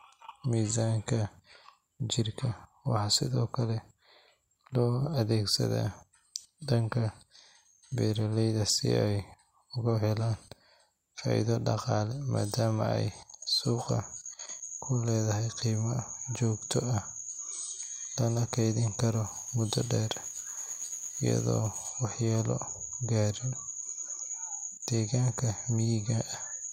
miisaanka jirka. Waxaa sidoo kale loo adeegsadaa dhanka beeraleyda si ay uga helaan faa’iido dhaqaale maadaama ay suuqa ku leedahay qiimo joogto ah, lana keydin karo muddo dheer iyadoon waxyeello gaarin. Degaanka miyiga ah,